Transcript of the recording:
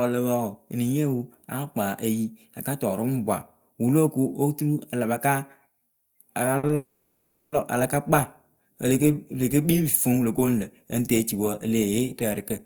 ǝ lǝ pǝǝ wǝǝ ǝ lɨŋ yee wɨ a kpa eyi a ka tɔɔ rɨ pʊpwa ŋ wɨ wɨ lóo ku oturu a la pa ka a la lɔ a la ka kpa e le ke eleke kpii rɨ fuŋ wɨ lo koonu lǝ ǝ lɨŋ te ci wǝǝ e leh yee rɨ ǝrɨkǝ